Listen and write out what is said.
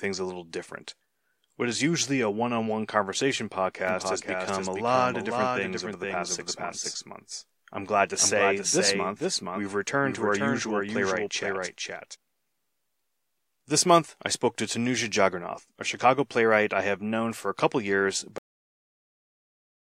things a little different. What is usually a one on one conversation podcast has become a lot of different things over the past six months. I'm glad to say this month we've returned to our usual playwright chat. This month, I spoke to Tanuja Jagernauth, a Chicago playwright I have known for a couple years, but